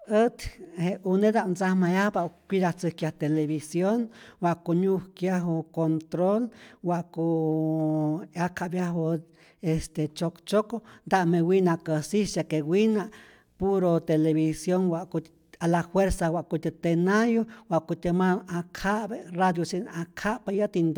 Ät je uneta'p ntzajmayajpa't cuidatzäjkyaj television, wa'ku nyujkyaju control, wa'kuuu 'yakja'pyaju este tzyok tzyoko, ntame winakäsisye, que wina puro televisón wa'ku a la juerza wa'kutyä tenayu, wa'kutyä manh akja'pe, radiusye'in akja'pa, yäti